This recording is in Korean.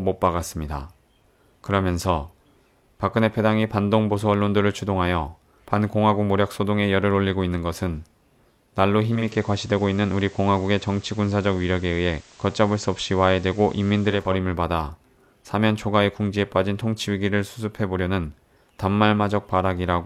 못 박았습니다. 그러면서 박근혜 패당이 반동보수 언론들을 주동하여 반공화국 모략 소동에 열을 올리고 있는 것은 날로 힘있게 과시되고 있는 우리 공화국의 정치군사적 위력에 의해 걷잡을 수 없이 와해되고 인민들의 버림을 받아 사면 초과의 궁지에 빠진 통치 위기를 수습해 보려는 단말마적 발악이라고